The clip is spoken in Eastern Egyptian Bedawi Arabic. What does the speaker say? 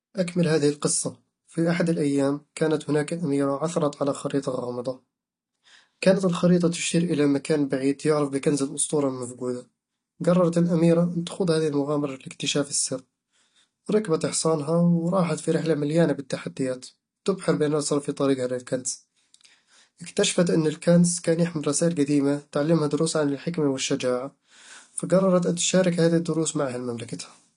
أكمل هذه القصة: في أحد الأيام، كانت هناك أميرة عثرت على خريطة غامضة... كانت الخريطة تشير إلى مكان بعيد يُعرف بكنز الأسطورة المفقودة قررت الأميرة أن تخوض المغامرة لاكتشاف السر ركبت حصانها وراحت في رحلة مليانة التحديات تُبحر بين الأسرار في طريقها للكنز اكتشفت أن الكنز كان يحمل رسائل قديمة تعلمها دروس عن الحكمة والشجاعة، فقررت أن تُشارك هذي الدروس مع أهل مملكتها